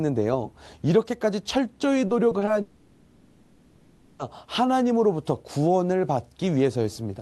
했는데요. 이렇게까지 철저히 노력을 한 하나님으로부터 구원을 받기 위해서였습니다.